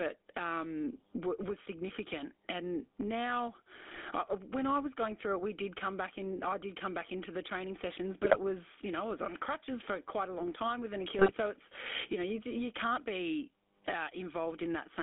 it um, w- was significant. And now, when I was going through it, we did come back in. I did come back into the training sessions, but it was you know I was on crutches for quite a long time with an Achilles. So it's you know you you can't be uh, involved in that